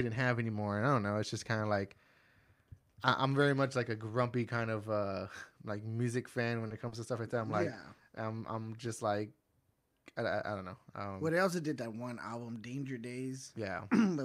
have anymore. And I don't know. It's just kind of like I, am very much like a grumpy kind of uh like music fan when it comes to stuff like that. I'm like yeah. I'm I'm just like I, I, I, don't know. Um, else? they did that one album, Danger Days. Yeah, which